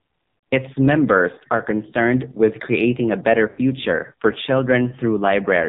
Its members are concerned with creating a better future for children through libraries.